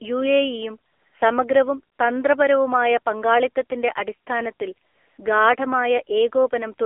യുഎഇയും സമഗ്രവും തന്ത്രപരവുമായ പങ്കാളിത്തത്തിന്റെ അടിസ്ഥാനത്തിൽ ഗാഢമായ ഏകോപനം